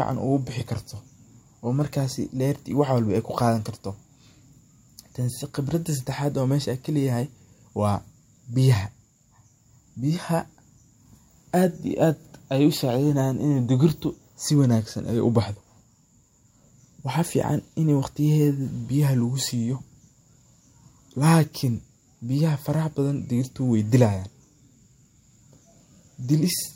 fiican uga bixi karto oo markasi lerto iyo wax kistawa ee ku qadhani karto, qibradha sadaxad oo mesha kaheyahay waa biyaha, biyaha aad iyo aad ayey u sacidheynayin in digirtu si wanagsan ee u baxdo waxaa fican in waqtiyahedhu biyaha lagu siyo lakin biyaha faraha badan digirtu we dilayan, dilis